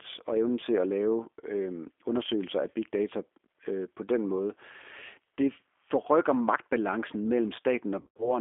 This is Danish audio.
og evnen til at lave øh, undersøgelser af big data øh, på den måde, det forrykker magtbalancen mellem staten og borgeren,